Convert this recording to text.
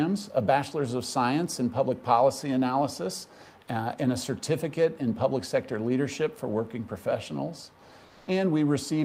a Bachelor's of Science in Public Policy Analysis uh, and a certificate in public sector leadership for working professionals. And we received